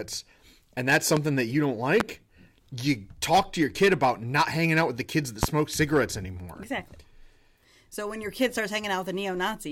and that's something that you don't like, you talk to your kid about not hanging out with the kids that smoke cigarettes anymore. Exactly. So when your kid starts hanging out with a neo Nazi,